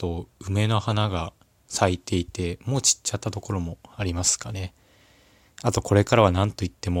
と梅の花が咲いていてもう散っちゃったところもありますかね。あとこれからは何といって